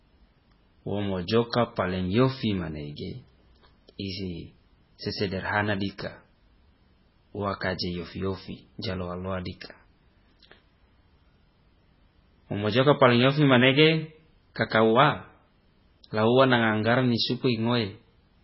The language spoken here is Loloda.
womojoka paling iofi manege isi sesederhana dika uwa kaje iofi ofi ja loa- loa dika womojoka paling iofi manege kakauwa lauwa nanga anggaran isupu ingoe